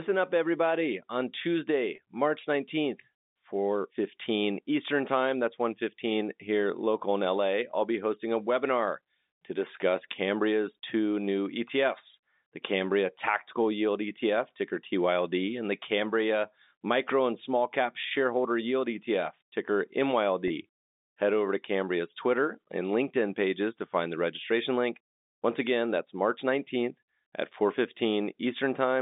Listen up, everybody, on Tuesday, March 19th, 4.15 Eastern Time. That's 1.15 here local in LA. I'll be hosting a webinar to discuss Cambria's two new ETFs, the Cambria Tactical Yield ETF, ticker TYLD, and the Cambria Micro and Small Cap Shareholder Yield ETF, ticker MYLD. Head over to Cambria's Twitter and LinkedIn pages to find the registration link. Once again, that's March 19th at 4.15 Eastern Time.